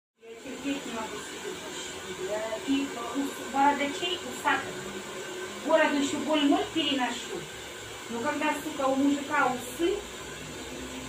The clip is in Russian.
Я терпеть не могу себе мужчин. Я и бородачей усатых. Бороду еще боль-моль переношу. Но когда, сука, у мужика усы,